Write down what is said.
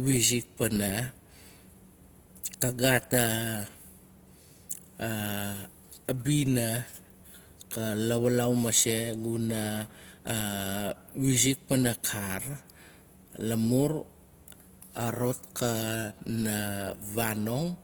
wizik pana ka gaat a bina, ka lawbaau mase, guna wizik pana kaar. Lamur a rot gana vaanong,